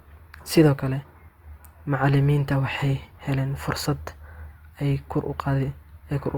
Sidoo kale, macallimiinta waxay heleen fursad ay ku